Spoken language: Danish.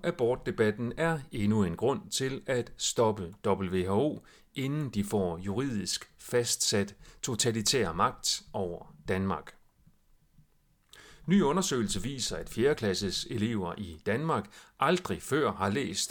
abortdebatten er endnu en grund til at stoppe WHO, inden de får juridisk fastsat totalitær magt over Danmark. Ny undersøgelse viser, at 4. klasses elever i Danmark aldrig før har læst